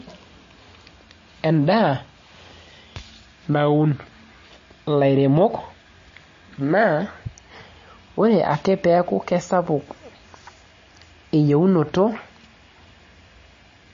endaa naun ilairemok naa, ore ake peeku kesapuk eyieunoto